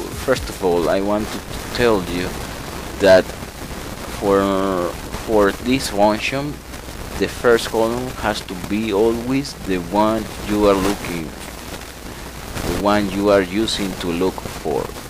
first of all I want to tell you that for for this function the first column has to be always the one you are looking the one you are using to look for